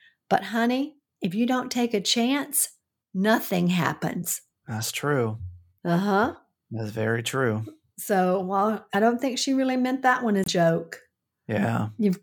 But, honey, if you don't take a chance, nothing happens. That's true. Uh huh. That's very true. So, while don't think she really meant that one as joke. Yeah. You've